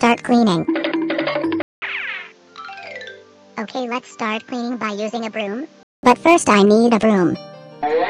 start cleaning. Okay let's start cleaning by using a broom. But first I need a broom.